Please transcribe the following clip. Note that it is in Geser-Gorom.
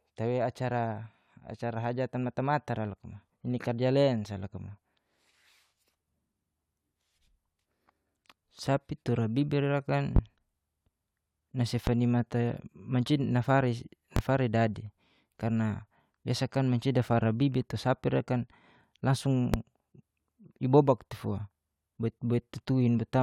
tawe acara hajatan mata-matara loka ni karja len saloka mo. Sapitura bibira kan nasifani mata mancia'i nafari dadi. Karna, biasakan mancia dafara bibi tusapira kan langsung ibobak. tefua. boit-boit tutuin boitama